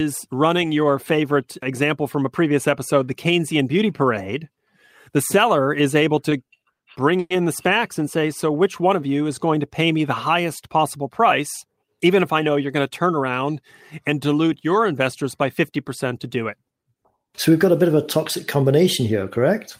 is running your favorite example from a previous episode, the Keynesian Beauty Parade. The seller is able to bring in the SPACs and say, So, which one of you is going to pay me the highest possible price, even if I know you're going to turn around and dilute your investors by 50% to do it? So, we've got a bit of a toxic combination here, correct?